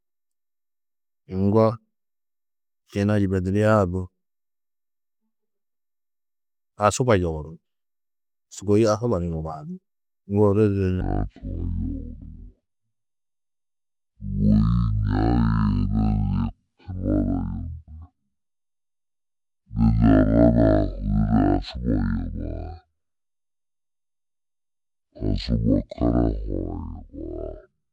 ŋgo yina yibedinia du asuba yoburú. Sûgoi asuba yobaa. Ŋgo ôroze ña kua yoburi, sûgoi ña yê ôreze. Ôroze orrda-ã hûduru asuba yobaar. Asuba karahaa yobaar,